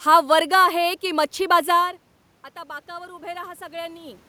हा वर्ग आहे की मच्छी बाजार? आता बाकावर उभे राहा सगळ्यांनी!